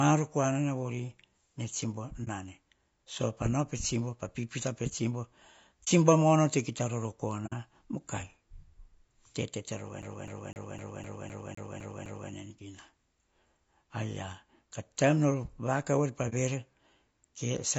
maro koanana vori. Ne tsibo nane, sova nauo pe tsibo pa pipita pe tsibo. Tsibo amono tokita rorokona mukai tetete rovana en gina taim nol vakav voer pavere